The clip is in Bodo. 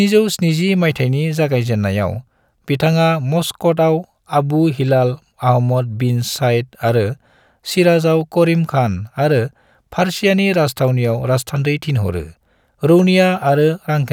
1770 माइथायनि जागायजेन्नायाव बिथाङा मस्कटआव Abu Hilal Ahmad bin Said आरो शिराजआव करीम खान, आरो फार्सियानि राजथावनियाव राजथान्दै थिनहरो, रौनिया आरो